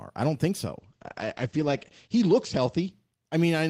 I don't think so. I, I feel like he looks healthy. I mean, I